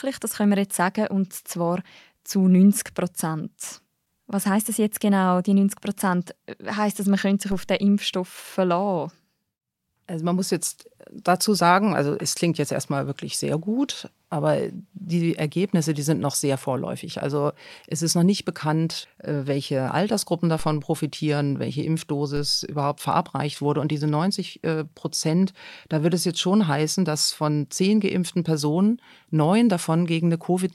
das können wir jetzt sagen, und zwar zu 90 Prozent. Was heißt das jetzt genau, die 90 Prozent? Heißt das, man könnte sich auf den Impfstoff verlassen? Also man muss jetzt dazu sagen, also es klingt jetzt erstmal wirklich sehr gut, aber die Ergebnisse, die sind noch sehr vorläufig. Also es ist noch nicht bekannt, äh, welche Altersgruppen davon profitieren, welche Impfdosis überhaupt verabreicht wurde. Und diese 90 äh, Prozent, da würde es jetzt schon heißen, dass von zehn geimpften Personen neun davon gegen eine